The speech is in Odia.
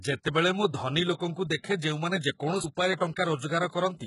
ଯେତେବେଳେ ମୁଁ ଧନୀ ଲୋକଙ୍କୁ ଦେଖେ ଯେଉଁମାନେ ଯେକୌଣସି ଉପାୟରେ ଟଙ୍କା ରୋଜଗାର କରନ୍ତି,